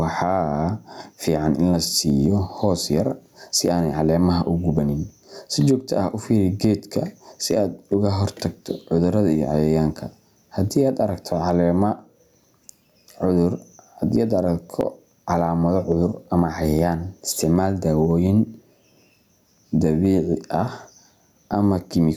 waxaa fiican in la siiyo hoos yar si aanay caleemaha u gubanin. Si joogto ah u fiiri geedka si aad uga hortagto cudurrada iyo cayayaanka. Haddii aad aragto calaamado cudur ama cayayaan, isticmaal daawooyin dabiici ah ama